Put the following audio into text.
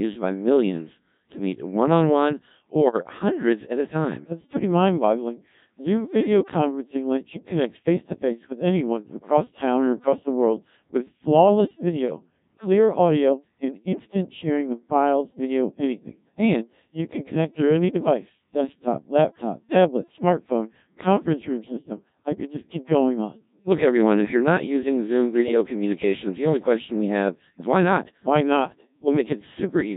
used by millions to meet one on one or hundreds at a time. That's pretty mind boggling. Zoom video conferencing lets you connect face to face with anyone across town or across the world with flawless video, clear audio, and instant sharing of files, video, anything. And you can connect through any device desktop, laptop, tablet, smartphone, conference room system. I could just keep going on. Look, everyone, if you're not using Zoom video communications, the only question we have is why not? Why not? We'll make it super easy